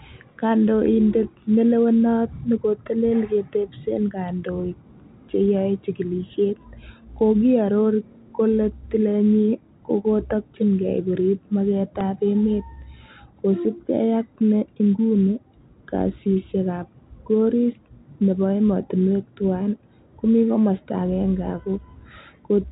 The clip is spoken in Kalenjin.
Kandoindet nelewenot nekotelel ketebsen kondoik che yoe chigilisiet, kokioror kole tilenyin kokitokyingee korib magetab emet, kosiibge ak ne en inguni kasisiekab goris nebo emotinwek tuan ko kimi komosto agenge ak kotie